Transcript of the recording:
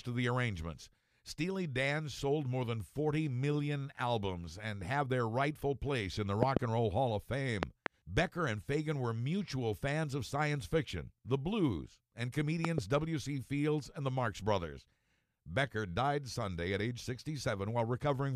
of the arrangements. Steely Dan sold more than 40 million albums and have their rightful place in the Rock and Roll Hall of Fame. Becker and Fagen were mutual fans of science fiction, the blues, and comedians W.C. Fields and the Marx Brothers. Becker died Sunday at age 67 while recovering